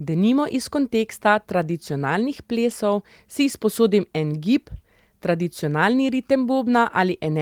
Denimo iz konteksta tradicionalnih plesov si izposodim en gib, tradicionalni ritem bobna ali